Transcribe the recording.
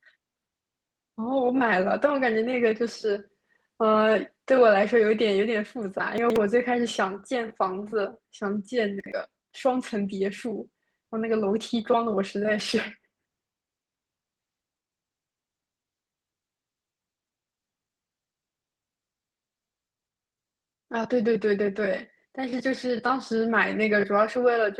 哦，我买了，但我感觉那个就是，呃，对我来说有点有点复杂，因为我最开始想建房子，想建那个双层别墅，我那个楼梯装的我实在是 啊，对对对对对，但是就是当时买那个主要是为了觉